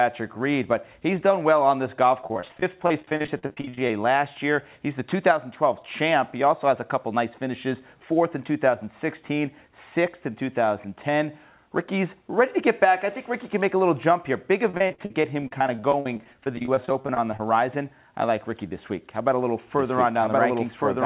Patrick Reed, but he's done well on this golf course. Fifth place finish at the PGA last year. He's the 2012 champ. He also has a couple nice finishes: fourth in 2016, sixth in 2010. Rickie's ready to get back. I think Ricky can make a little jump here. Big event to get him kind of going for the U.S. Open on the horizon. I like Rickie this week. How about a little further on down the rankings for a value